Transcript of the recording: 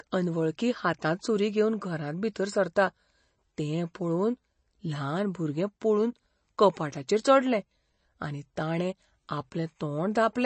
अनवळखी हातांत सूरी घेवन घरांत भितर सरता तें पळोवन ल्हान भुरगें पळून कपाटाचेर चडलें आनी ताणें आपलें तोंड धांपलें.